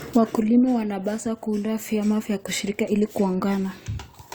Wakulima wanapaswa kuunda vyama vya ushirika ili kuungana.